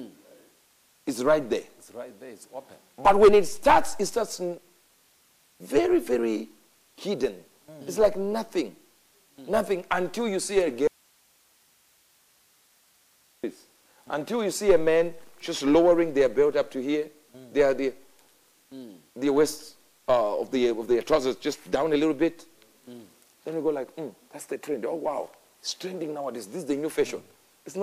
It's right there. It's right there. It's open. But when it starts, it starts very, very hidden. Mm. It's like nothing. Mm. Nothing until you see a girl streets. Until you see a man just lowering their belt up to here, mm. their, mm. the waist uh, of, the, of their trousers just down a little bit. Mm. Then you go like, mm, that's the trend. Oh, wow. It's trending nowadays. This is the new fashion. It's